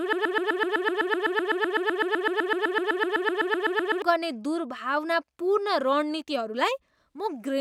गर्ने दुर्भावनापूर्ण रणनीतिहरूलाई म